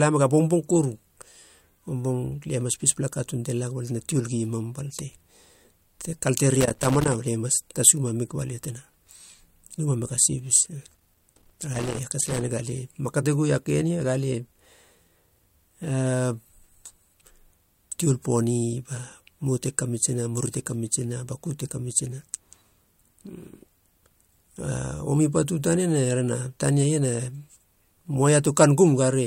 la mega bongbong koru, bongbong lie mas pespela katuun te lag balia tena tiol gi mam balia te kalate ria tamana lie mas tasu mamig balia tena lu mameg a sebis taraha lie hakats talaneg alia ma kate goui a keni galie a tiol poni ba mou te kakitsina, muri te kamitsina, baku te kamitsina. Omi patu tanen e herena, tania ien e muaia tu kann gum gare,